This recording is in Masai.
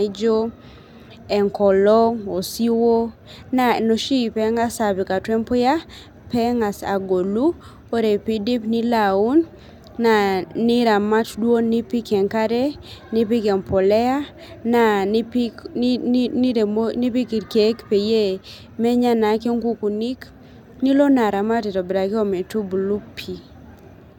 naijo enkolong osiwuo naa ina oshi peng'as apik atua peng'as agolu ore piidip nilo aun naa niramat duo nipik enkare nipik empoleya naa nipik ni niremo nipik irkeek peyie menya naake inkukunik nilo naa aramat aitobiraki ometubulu pii.